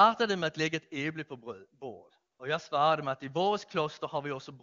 startade med att lægge ett æble på bord. Och jag svarade med att i vores kloster har vi också